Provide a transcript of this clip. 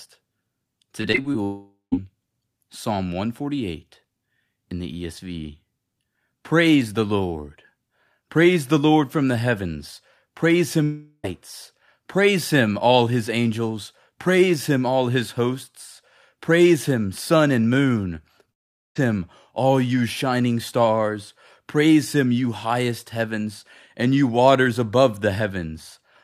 Today we will reading Psalm 148 in the ESV. Praise the Lord! Praise the Lord from the heavens! Praise him heights! Praise him, all his angels! Praise him, all his hosts! Praise him, sun and moon! him, all you shining stars! Praise him, you highest heavens, and you waters above the heavens!